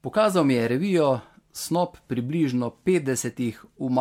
Pokazal mi je revijo, snop približno petdesetih